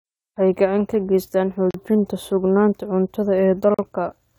Waxay gacan ka geystaan ??xoojinta sugnaanta cuntada ee dalka.